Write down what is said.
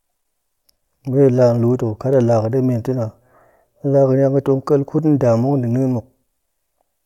ga̱, ga̱ lalu to kat a la ga̱ demen ta̱na a la ga̱ tong niang ƙa̱l ƙut nda muk de nien muk